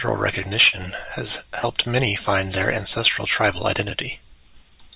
Recognition has helped many find their ancestral tribal identity.